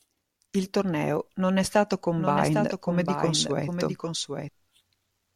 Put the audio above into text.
Il torneo non è stato combined come di consueto.